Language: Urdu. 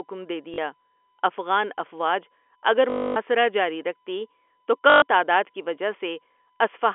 حکم دے دیا افغان افواج اگر محاصرہ جاری رکھتی تو کم تعداد کی وجہ سے اصفہان